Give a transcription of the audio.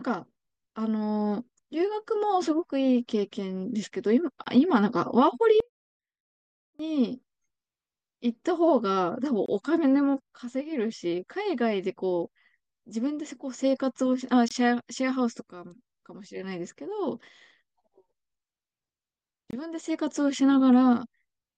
んか、あのー留学もすごくいい経験ですけど、今、あ今なんかワーホリに行った方が多分お金も稼げるし、海外でこう、自分でこう生活をし、あ、シェア、シェアハウスとかかもしれないですけど、自分で生活をしながら、